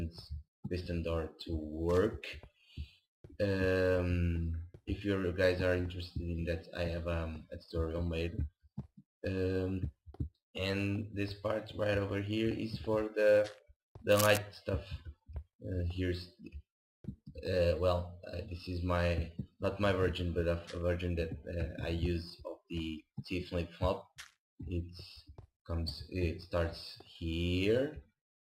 piston door to work um, if you guys are interested in that I have um, a tutorial made um, and this part right over here is for the the light stuff uh, here's uh, well uh, this is my not my version but a, version that uh, I use of the T flip flop it's comes it starts here